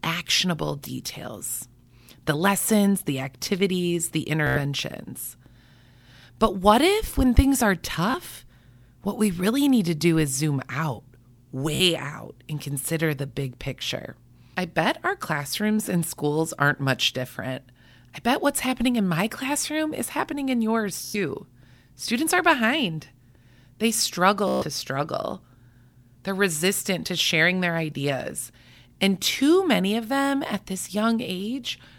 actionable details the lessons, the activities, the interventions. But what if, when things are tough, what we really need to do is zoom out, way out, and consider the big picture? I bet our classrooms and schools aren't much different. I bet what's happening in my classroom is happening in yours too. Students are behind. They struggle struggle. They're resistant to sharing their ideas. And too many of them at this young age